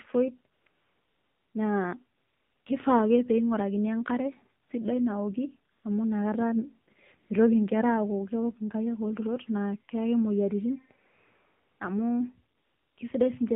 taifoid, naa keifaa ake naakeing'urakini enkare sidai naoki amu inakata mitoki nkera aaok nkariak oo lturot naa keyaki mmoyiaritin. Keisidai sii